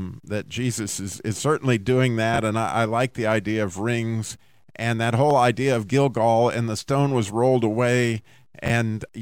that Jesus is, is certainly doing that, and I, I like the idea of rings and that whole idea of Gilgal and the stone was rolled away, and you